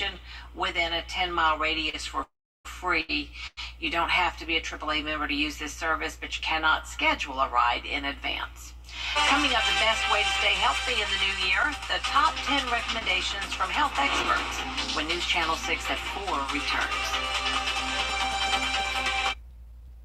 within a 10 mile radius for free. You don't have to be a AAA member to use this service, but you cannot schedule a ride in advance. Coming up, the best way to stay healthy in the new year the top 10 recommendations from health experts when News Channel 6 at 4 returns.